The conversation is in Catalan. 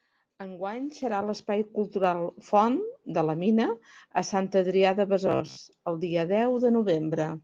Enguany serà a l'Espai Cultural Font de La Mina a Sant Adrià de Besòs, el dia deu de novembre.